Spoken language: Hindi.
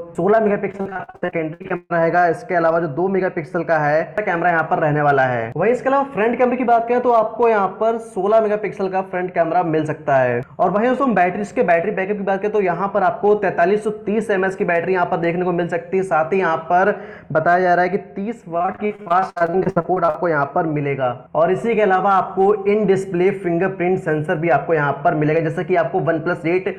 16 मेगापिक्सल का आपका सेकेंडरी कैमरा रहेगा इसके अलावा जो 2 मेगापिक्सल का है कैमरा यहाँ पर रहने वाला है वही इसके अलावा फ्रंट कैमरे की बात करें तो आपको यहाँ पर सोलह मेगा का फ्रंट कैमरा मिल सकता है और वहीं दोस्तों बैटरी इसके बैटरी बैकअप की बात करें तो यहाँ पर आपको तैंतालीस सौ तीस एम एस की बैटरी यहाँ पर देखने को मिल सकती है साथ ही यहाँ पर बताया जा रहा है कि तीस वाट की फास्ट चार्जिंग का सपोर्ट आपको यहाँ पर मिलेगा और इसी के अलावा आपको इन डिस्प्ले फिंगरप्रिंट सेंसर भी आपको यहाँ पर मिलेगा जैसे कि आपको वन प्लस एट